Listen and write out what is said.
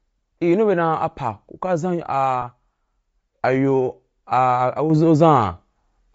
i yinu bye dan apa ku ka zan a yo a ku zan